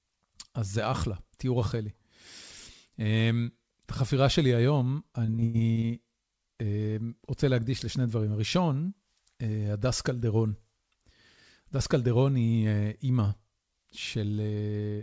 אז זה אחלה, תהיו רחלי. אה, החפירה שלי היום, אני אה, רוצה להקדיש לשני דברים. הראשון, אה, הדס קלדרון. הדס קלדרון היא אה, אימא של אה,